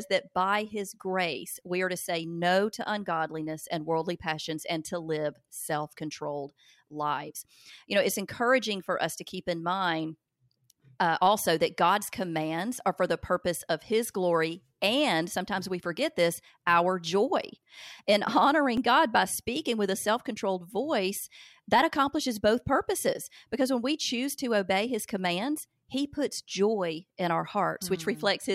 that by his grace, we are to say no to ungodliness and worldly passions and to live self controlled lives. You know, it's encouraging for us to keep in mind uh, also that God's commands are for the purpose of His glory and sometimes we forget this our joy and honoring god by speaking with a self-controlled voice that accomplishes both purposes because when we choose to obey his commands he puts joy in our hearts, mm-hmm. which reflects his